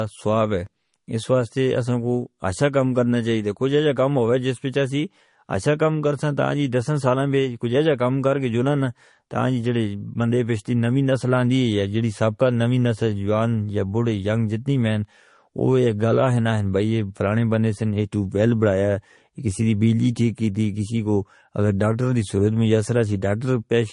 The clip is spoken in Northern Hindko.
سواب ہے۔ اس واسطے اساں کو اچھا کام کرنا جائی۔ دیکھو جو جو کام ہووے جس پہ چاہسی اچھا کام کرسان تاں جی دس سالان بے جو جو کام کر کے جڑاں نا تاں جی جڑے بندے پشلی نوی نسلان دی یا جڑی سب کا نوی نسل جوان یا بڑے ینگ جتنی میں وہ ایک گالہ ہیں نا ہیں بھائی یہ پرانے بندے سن اے تو بیل بنایا ہے کسی دی بیلی ٹھیک کیتی کسی کو اگر ڈاکٹروں دی صورت میں یا سرہ سی ڈاکٹروں پہش